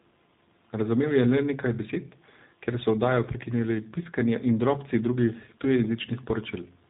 Razumel je le nekaj besed, ker so oddajo prekinjali piskanje in drobci drugih tujejezičnih poročil.